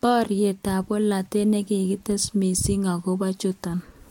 Boriet ab bolotet nikikotes missing akobo tukjotok.